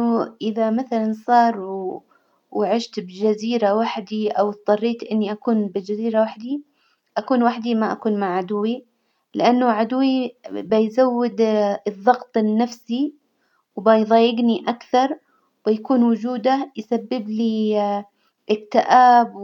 إنه إذا مثلا صار و- وعشت بجزيرة وحدي أو إضطريت إني أكون بجزيرة وحدي أكون وحدي ما أكون مع عدوي، لإنه عدوي بيزود الظغط النفسي وبيظايجني أكثر، وبيكون وجوده يسبب لي إكتئاب